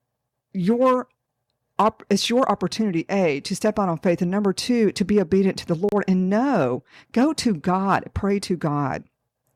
your op- it's your opportunity a to step out on faith and number 2 to be obedient to the Lord and know go to God, pray to God.